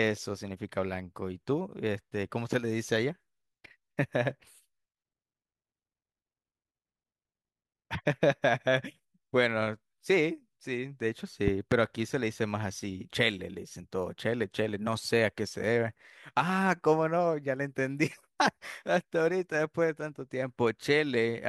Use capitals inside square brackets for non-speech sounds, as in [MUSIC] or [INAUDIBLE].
Eso significa blanco. ¿Y tú, este, cómo se le dice allá? [LAUGHS] [LAUGHS] Bueno, sí, sí, de hecho sí, pero aquí se le dice más así, chele, le dicen todo, chele, chele, no sé a qué se debe. Ah, cómo no, ya le entendí. [LAUGHS] Hasta ahorita, después de tanto tiempo, chele,